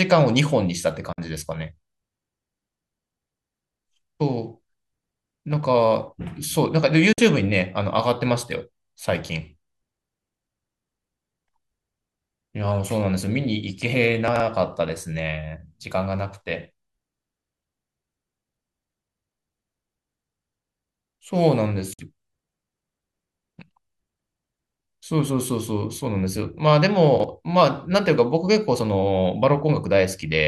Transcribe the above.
時間を2本にしたって感じですかね。そう。なんか、そう、なんかで YouTube にね、あの、上がってましたよ、最近。いやー、そうなんですよ。見に行けなかったですね。時間がなくて。そうなんですよ。そうそうそうそう、そうなんですよ。まあでも、まあ、なんていうか、僕結構その、バロック音楽大好きで、